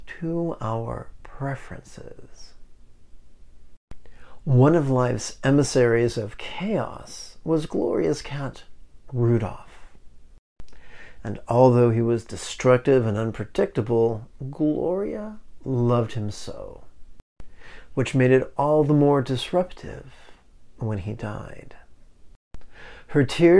to our preferences. One of life's emissaries of chaos was Gloria's cat, Rudolph. And although he was destructive and unpredictable, Gloria loved him so which made it all the more disruptive when he died. Her tears